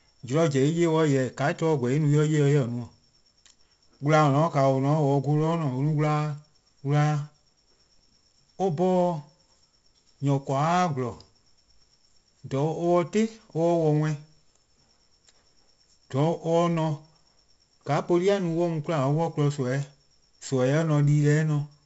zorn zen :yee' en 'ye-' dih 'weh, jorwor: :mor glu gor :ka en no-a dih 'ye-a en-' no-a 'o. Wla :da 'o :or :ne 'o :or se-a gon 'de ne, :or no-a wlaaa' wlaaa' or 'bhorn :nyor :korn-a :gwlor, :dha or 'ye-a 'ti or 'ye-dih :nmor, :dha or 'ye-a :ne, :ka poli-a no-a 'de mor on mu 'kwla 'de an kpon-a nimi-eh 'de nimi-a ne-a 'de dii-deh-a ne-a.